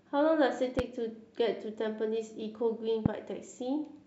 how long does it take to get to Tampines Eco Green by taxi